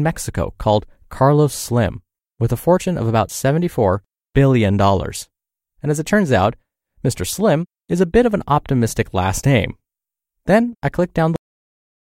Mexico called Carlos Slim, with a fortune of about $74 billion. And as it turns out, Mr. Slim is a bit of an optimistic last name. Then I clicked down the